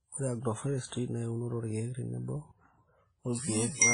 ore agroforestry na eunoto oolkiek tenebo ilkiek woo